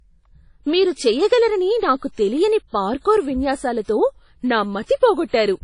మీరు చేయగలరని నాకు తెలియని పార్కూర్ విన్యాసాలతో నా మతి పోగొట్టారు.